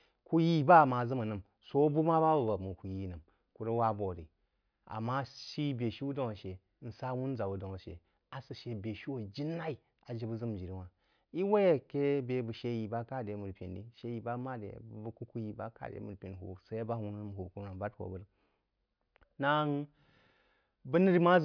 – ku yi ba amu ʒəma n’əngh. Sō a bú má ba awú avak máng, kú yí nəm, kú rəg wāb wō rí-amma shí bē-shiú daun ashá, n sá wūnʒá wú daún ashá asá shá bē- shiú a ji laī a jibə ʒim jiri-wān-h. Ī waí aké bē bəg shə yí bā kād ye a məri-pəna rí, shá yí bā mād yé, bú bəg kuku-yí bā kād yé a məri-pəna, hūwūb səyeí n ba awúnú nəm, hūwūb kùrúmām bād hō bəg rəg nang bəg nir ma